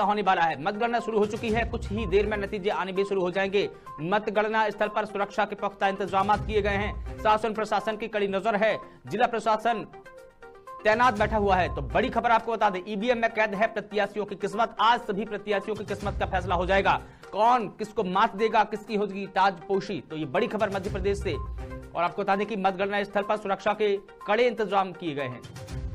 होने वाला है मतगणना शुरू हो चुकी है कुछ ही देर में नतीजे आने भी शुरू हो जाएंगे मतगणना स्थल पर सुरक्षा के पुख्ता इंतजाम किए गए हैं शासन प्रशासन की कड़ी नजर है जिला प्रशासन तैनात बैठा हुआ है तो बड़ी खबर आपको बता दें ईवीएम में कैद है प्रत्याशियों की किस्मत आज सभी प्रत्याशियों की किस्मत का फैसला हो जाएगा कौन किसको मात देगा किसकी होगी ताजपोशी तो ये बड़ी खबर मध्य प्रदेश से और आपको बता दें कि मतगणना स्थल पर सुरक्षा के कड़े इंतजाम किए गए हैं